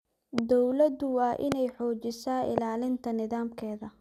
Dawladdu waa inay xoojisaa ilaalinta nidaamkeeda.